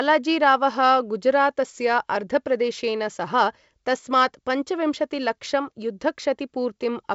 बालाजीरावः गुजरातस्य अर्धप्रदेशेन सह, तस्मात् पञ्चविंशतिलक्षं युद्धक्षतिपूर्तिम्